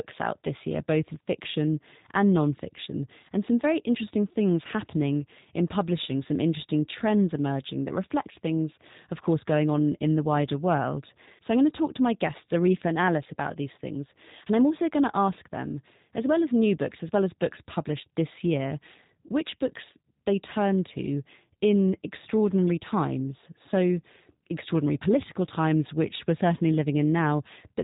books out this year, both in fiction and non fiction, and some very interesting things happening in publishing, some interesting trends emerging that reflect things, of course, going on in the wider world. So, I'm going to talk to my guests, Arifa and Alice, about these things, and I'm also going to ask them, as well as new books, as well as books published this year, which books they turn to in extraordinary times. So, extraordinary political times, which we're certainly living in now, but